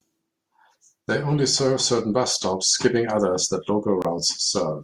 They only serve certain bus stops, skipping others that local routes serve.